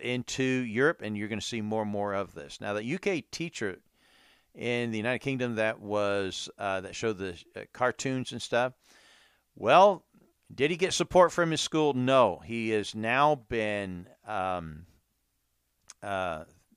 into Europe, and you're going to see more and more of this. Now, the UK teacher in the United Kingdom that was uh, that showed the uh, cartoons and stuff. Well, did he get support from his school? No. He has now been um, uh,